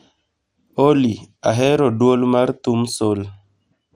olly ahero dwol mar thum sol